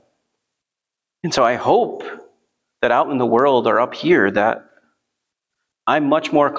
And so I hope that out in the world or up here that I'm much more